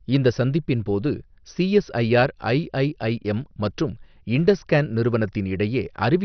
இந்த சந்திப்பின் போது, சிஎஸ்ஐஆர் ஐஐஐஎம் மற்றும் இண்டஸ் ஸ்கேன் நிறுவனத்தின் இடையே